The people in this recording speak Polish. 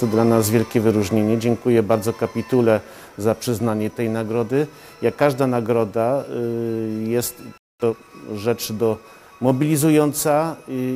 to dla nas wielkie wyróżnienie. Dziękuję bardzo kapitule za przyznanie tej nagrody. Jak każda nagroda y, jest to rzecz do mobilizująca y,